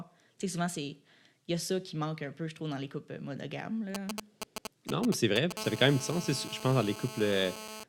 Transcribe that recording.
Tu souvent, c'est il y a ça qui manque un peu, je trouve, dans les couples monogames. Là. Non, mais c'est vrai, ça fait quand même du sens. Je pense dans les couples, euh,